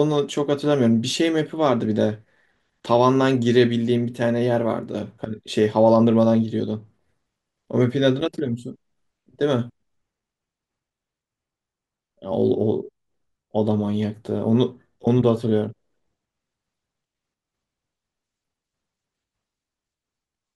Onu çok hatırlamıyorum. Bir şey map'i vardı bir de. Tavandan girebildiğim bir tane yer vardı. Hani Şey havalandırmadan giriyordun. O map'in adını hatırlıyor musun? Değil mi? Ya O, o, o da manyaktı. Onu onu da hatırlıyorum.